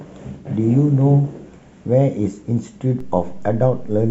do you know where is Institute of Adult